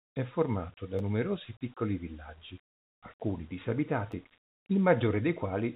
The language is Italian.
È formato da numerosi piccoli villaggi, alcuni disabitati, il maggiore dei quali